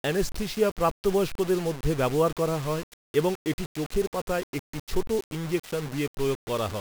anaesthesia প্রাপ্তবয়স্কদের মধ্যে ব্যবহার করা হয় এবং এটি চোখের পাতায় একটি ছোট ইনজেকশন দিয়ে প্রয়োগ করা